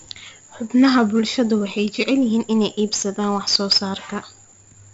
Xubnaha bulshadu waxay jecel yihiin inay iibsadaan wax soo saarka.